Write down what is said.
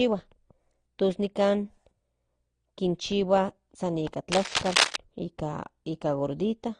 entos nikan kinchihua san nikan tlashkal nikan gorditas